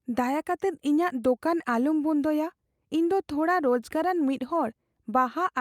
ᱫᱟᱭᱟ ᱠᱟᱛᱮᱫ ᱤᱧᱟᱜ ᱫᱳᱠᱟᱱ ᱟᱞᱚᱢ ᱵᱚᱱᱫᱚᱭᱟ ᱾ ᱤᱧ ᱫᱚ ᱛᱷᱚᱲᱟ ᱨᱳᱡᱜᱟᱨᱟᱱ ᱢᱤᱫ ᱦᱚᱲ ᱵᱟᱦᱟ